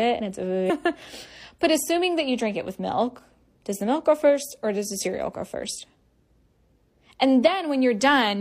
it and it's very but assuming that you drink it with milk, does the milk go first or does the cereal go first? And then when you're done,